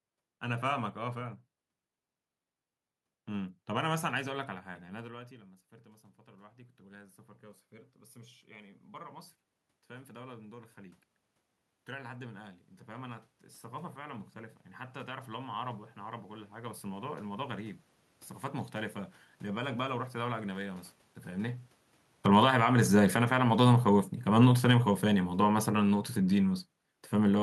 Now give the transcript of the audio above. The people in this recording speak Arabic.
انا فاهمك اه فعلا امم طب انا مثلا عايز اقول لك على حاجه انا دلوقتي لما سافرت مثلا فتره لوحدي كنت بجهز السفر كده وسافرت بس مش يعني بره مصر أنت فاهم في دوله من دول الخليج طلع لحد من اهلي انت فاهم انا الثقافه فعلا مختلفه يعني حتى تعرف اللي هم عرب واحنا عرب وكل حاجه بس الموضوع الموضوع غريب الثقافات مختلفه اللي بالك بقى لو رحت دوله اجنبيه مثلا انت فاهمني فالموضوع هيبقى عامل ازاي فانا فعلا الموضوع ده مخوفني كمان نقطه ثانيه مخوفاني موضوع مثلا نقطه الدين مثلا انت فاهم اللي هو الناس